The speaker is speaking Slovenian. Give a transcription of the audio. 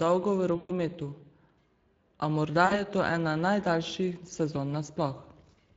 dolgo v rokometu, a morda je to ena najdaljših sezon nasploh.